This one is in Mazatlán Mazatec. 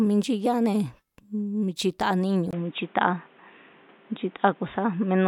minchiyáanée̱, michitaa níñu̱ michitaá ku̱ sa ménú,